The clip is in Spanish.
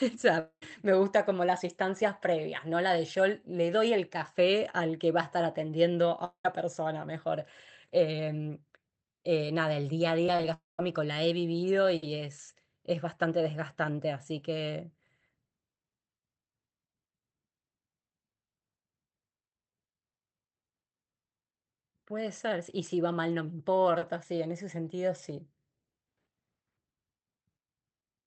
O sea, me gusta como las instancias previas, ¿no? La de yo le doy el café al que va a estar atendiendo a una persona mejor. Eh, eh, nada, el día a día del gastronómico la he vivido y es, es bastante desgastante, así que puede ser. Y si va mal no me importa, sí, en ese sentido sí.